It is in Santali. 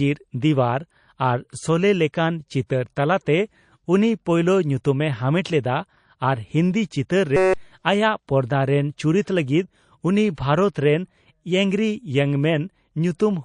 'ᱫᱤᱣᱟᱨ' ᱟᱨ 'ᱥᱳᱞᱮ' ᱞᱮᱠᱟᱱ ᱪᱤᱛᱟᱹᱨ ᱛᱟᱞᱟᱛᱮ ᱩᱱᱤ ᱯᱚᱭᱞᱳ ᱧᱩᱛᱩᱢ ᱮ ᱦᱟᱢᱮᱴ ᱞᱮᱫᱟ ᱟᱨ ᱦᱤᱱᱫᱤ ᱪᱤᱛᱟᱹᱨ ᱨᱮ ᱟᱭᱟᱜ ᱯᱚᱨᱫᱟ ᱨᱮᱱ ᱪᱩᱨᱤᱛ ᱞᱟᱜᱤᱫ ᱩᱱᱤ ᱵᱷᱟᱨᱚᱛ ᱨᱮᱱ ᱟᱝᱜᱚᱨᱤ ᱤᱭᱚᱝ ᱢᱟᱱ ᱧᱩᱛᱩᱢ